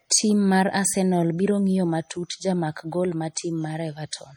tim mar Arsenal biro ng'iyo matut jamak gol ma tim mar Everton